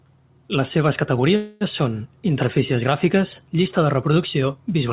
Les seves categories són: interfícies gràfiques, llista de reproducció,